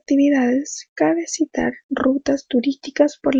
actividades cabe citar rutas turísticas por